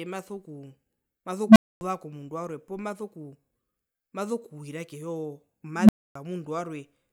maso kuu maso kuzuva komundu warwe poo maso kuu maso kwira kehi yomazeva womundu warwe